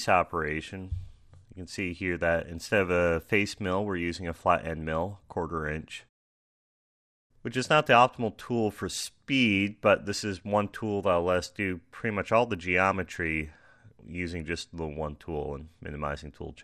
operation, you can see here that instead of a face mill, we're using a flat end mill, quarter inch which is not the optimal tool for speed, but this is one tool that'll let us do pretty much all the geometry using just the one tool and minimizing tool